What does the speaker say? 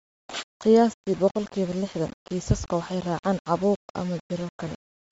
Qiyaastii boqolkiba lixdan kiisaska waxay raacaan caabuq ama jirro kale.